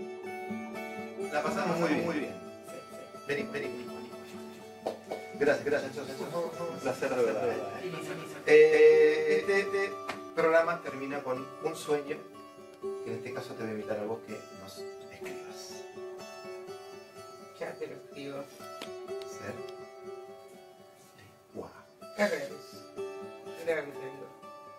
La pasamos muy bien. Sí. Vení, vení. Gracias muchachos. Un placer de verdad. ¿eh? ¿eh? este programa termina con un sueño, que en este caso te voy a invitar a vos que nos escribas. Ya te lo escribo. Ser. Wow. Gracias.